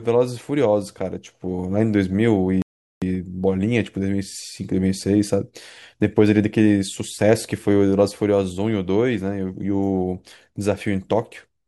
Velozes e Furiosos, cara, tipo, lá em 2000 e bolinha, tipo, 2005, seis, sabe? Depois ali daquele sucesso que foi o Velozes e Furiosos um e o 2, né? E, o e o Desafio em Tóquio.